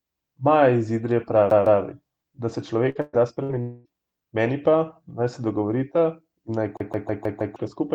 Maja iz Idrije pravi, da se človeka ne da spremeniti, meni pa, naj se dogovorita in naj kužka skupaj